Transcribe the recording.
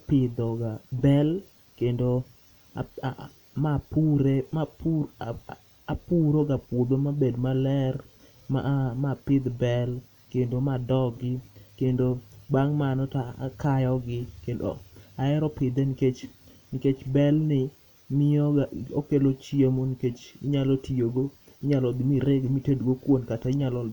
ajapidho ga bel kendo a mapure, mapur, apuroga puodho mabed maler. Ma apidh bel kendo ma adogi, kendo bang' mano to akayogi. Ahero pidhe nkech, nkech bel ni miyoga okelo chiemo nkech inyalo tiyogo. Inyalo dhi mireg mitedgo kuon kata inyalo